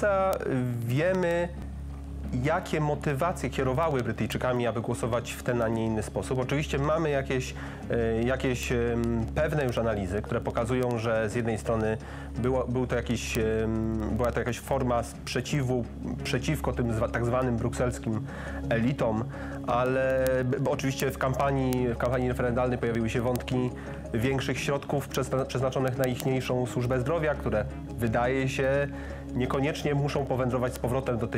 końca wiemy, jakie motywacje kierowały Brytyjczykami, aby głosować w ten, a nie inny sposób. Oczywiście mamy jakieś, e, jakieś pewne już analizy, które pokazują, że z jednej strony było, był to jakiś, była to jakaś forma sprzeciwu przeciwko tym tak zwanym brukselskim elitom, ale oczywiście w kampanii, w kampanii referendalnej pojawiły się wątki większych środków przeznaczonych na ichniejszą służbę zdrowia, które wydaje się niekoniecznie muszą powędrować z powrotem do tej